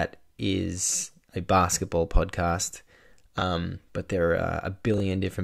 is a basketball podcast, um, but there are uh, a billion different